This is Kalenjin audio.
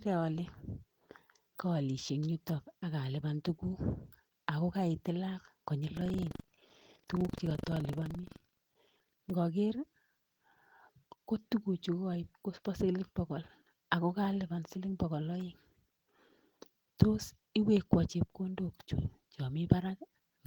ale kaalisie eng yuto ak alipan tugul ago kaitilan konyil aeng tuguk che katalipani. Ngager ii kotuguchu koba senteinik bogol ago kaluban siling bogol aeng. Tos iwekwan chepkondok chu chami barak ii?